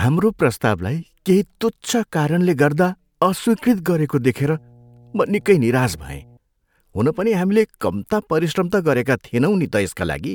हाम्रो प्रस्तावलाई केही तुच्छ कारणले गर्दा अस्वीकृत गरेको देखेर म निकै निराश भएँ, हुन पनि हामीले कम्ता परिश्रम त गरेका थिएनौँ नि त यसका लागि।